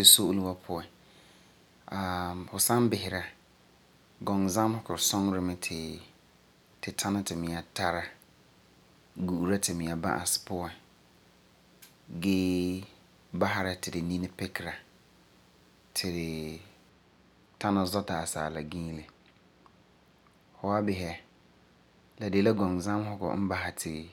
so'olum wa puan. fu san bisera gɔŋɔ zamesegɔ suŋeri ti tu tana tumiŋa tara, gu'ura tu miŋa ba'asi puan gee basera ti tu mini pikera ti tu tara asaala giilɛ.